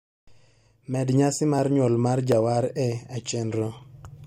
Med nyasi mar nyuol mar Jawar e achenro